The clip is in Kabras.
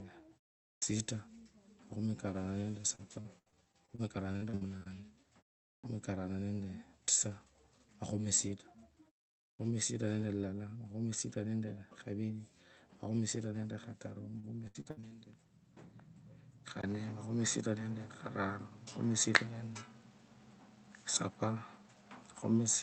sita, makhumikarano nende sapaa, makhumikarano nende munane, makhumikarano nende tisa, makhumista. Makhumisita nendee khataru, makhumisita nende khanee, makhumisita nende kharanu, makhumisita nende sapaa makhumisita